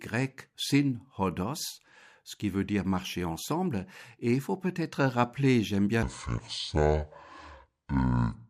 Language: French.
grec synhodos, ce qui veut dire marcher ensemble. Et il faut peut-être rappeler, j'aime bien faire ça, euh,